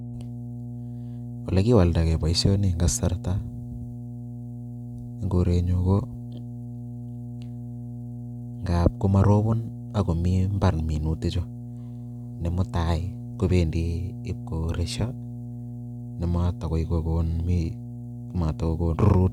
Ole kiwalda gee boishonik en kasarta en korenyun ko ngapi komoropon ak komii imbar minutik chuu ne mutai kopendii ib koresho nemoto kokonu rurutik